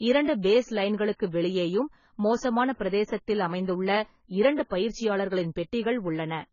இரண்டு பேஸ்லைன்களுக்கு வெளியேயும் மோசமான பிரதேசத்தில் அமைந்துள்ள இரண்டு பயிற்சியாளர்களின் பெட்டிகள் உள்ளன.